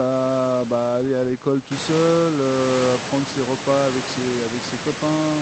à bah, aller à l'école tout seul, euh, à prendre ses repas avec ses, avec ses copains,